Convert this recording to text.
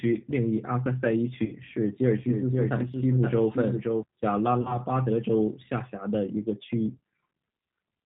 区，另译阿克塞伊区，是吉尔吉斯斯坦西部州份贾拉拉巴德州下辖的一个区。